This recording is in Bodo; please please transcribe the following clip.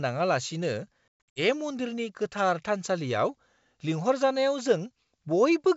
होनाङालासिनो बे मन्दिरनि गोथार थानसालियाव लिंहरजानायाव जों बयबो